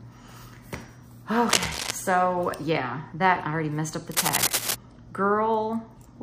Okay, so yeah, that, I already messed up the tag. Girl,